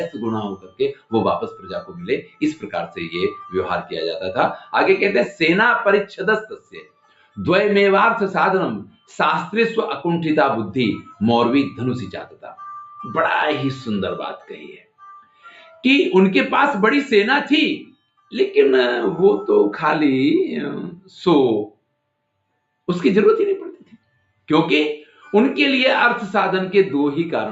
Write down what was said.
गुणा होकर के वो वापस प्रजा को मिले इस प्रकार से ये व्यवहार किया जाता था आगे कहते हैं सेना परिच्छद द्वयमेवार्थ साधनम स्व अकुंठिता बुद्धि मौरवी धनुषि जातता बड़ा ही सुंदर बात कही है कि उनके पास बड़ी सेना थी लेकिन वो तो खाली सो उसकी जरूरत ही नहीं पड़ती थी क्योंकि उनके लिए अर्थ साधन के दो ही कारण